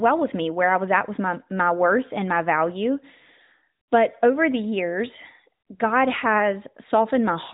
well with me where I was at with my, my worth and my value. But over the years, God has softened my